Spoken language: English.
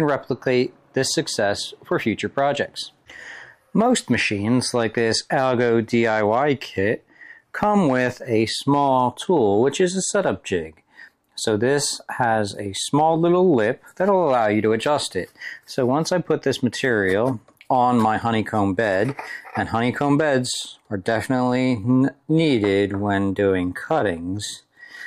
replicate this success for future projects. Most machines, like this Algo DIY kit, come with a small tool, which is a setup jig. So this has a small little lip that'll allow you to adjust it. So once I put this material on my honeycomb bed, and honeycomb beds are definitely needed when doing cuttings,